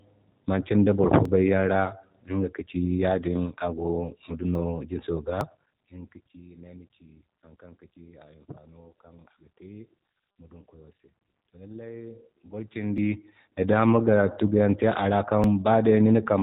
manki da boro fo yan bay yan ra. Iŋga ka ci yadin ago mudumo gesa ga iga ka ci ine ayama ci har kan ga ci a imfano kan aga te mudun koyo se. To lallay boro kin do da dama ga tugu yan te a ra kan baday nina kambe